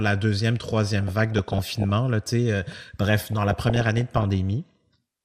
la deuxième troisième vague de confinement là tu bref dans la première année de pandémie